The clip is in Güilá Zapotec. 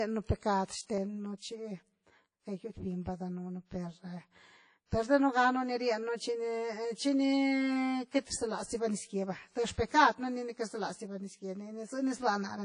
rieñnu pecad xten nú chicayuty biñ va danunu per-per danuganu ni reñnu chic hi ni queity rzalas di va nizgye va, de xpecad nú ni ni queity rza laz diva nizgye niini zëni zlua náre.